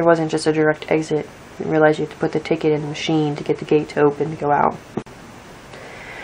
wasn't just a direct exit. didn't realize you had to put the ticket in the machine to get the gate to open to go out.